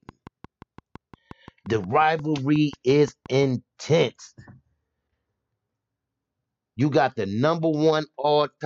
The rivalry is intense. You got the number one all